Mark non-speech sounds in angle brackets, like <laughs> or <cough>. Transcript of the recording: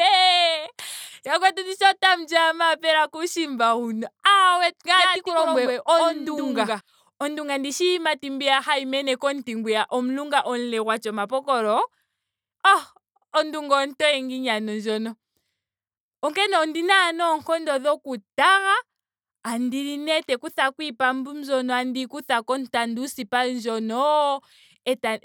<laughs> ing)yakwetu ndishi otamu li ashike omayapela kuushiimba huno? Ahamwe ngame otandi ku lombwele ondunga. Ondunga ndishi iiyimati mbiya hayi mene komuti omulunga ngwiya omule gwa tya omapokolo? Oh ondunga ontoye ngiini ano ndjono. onkene ondina ashike noonkondo dhoku taga. tandi li nee te kuthako iipambu mbyono tandi yi kutha kontanda usipa ndjono etandi